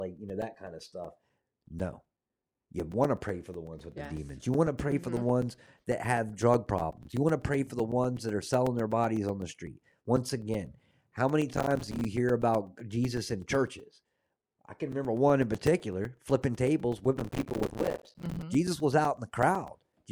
like, you know, that kind of stuff. No, you want to pray for the ones with yes. the demons. You want to pray for mm-hmm. the ones that have drug problems. You want to pray for the ones that are selling their bodies on the street. Once again, how many times do you hear about Jesus in churches? I can remember one in particular, flipping tables, whipping people with whips. Mm-hmm. Jesus was out in the crowd.